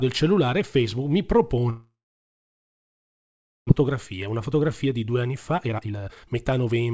il cellulare e Facebook mi propone fotografia. Una fotografia di due anni fa, era il eh, metà novembre